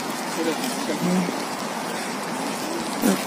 Дворы очень ухоженные. Вот